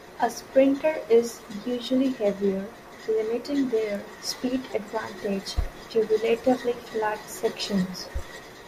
A sprinter is usually heavier, limiting their speed advantage to relatively flat sections.